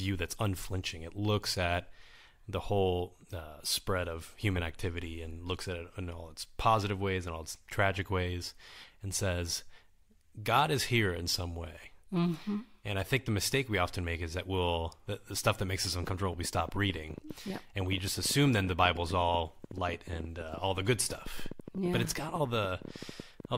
view that's unflinching. It looks at the whole uh, spread of human activity and looks at it in all its positive ways and all its tragic ways, and says God is here in some way. Mm-hmm. And I think the mistake we often make is that we'll the, the stuff that makes us uncomfortable we stop reading, yep. and we just assume then the Bible's all light and uh, all the good stuff. Yeah. But it's got all the all